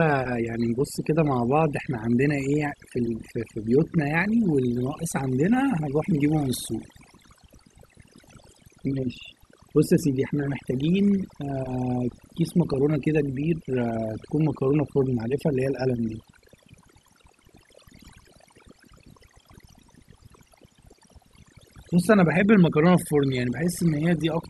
يعني نبص كده مع بعض احنا عندنا ايه في ال- في في بيوتنا يعني واللي ناقص عندنا هنروح نجيبه من السوق ماشي بص يا سيدي احنا محتاجين آه كيس مكرونة كده كبير آه تكون مكرونة فرن عارفها اللي هي القلم دي بص انا بحب المكرونة فرن يعني بحس ان هي دي اكتر